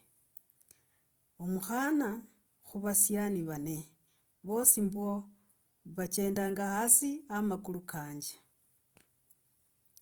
omukhania khu vasiani vanne, vosi mbwo vachendanga hasi ha makulu kanje